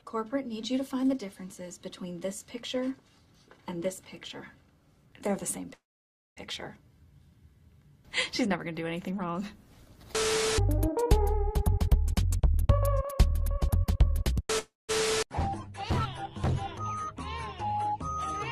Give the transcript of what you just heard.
Corporate needs you to find the differences between this picture and this picture. They're the same picture. She's never gonna do anything wrong.